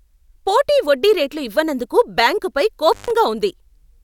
పోటీ వడ్డీ రేట్లు ఇవ్వనందుకు బ్యాంకుపై కోపంగా ఉంది.